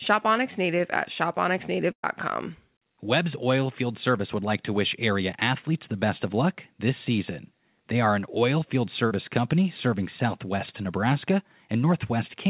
Shop Onyx Native at shoponyxnative.com. Webb's Oil Field Service would like to wish area athletes the best of luck this season. They are an oil field service company serving southwest Nebraska and northwest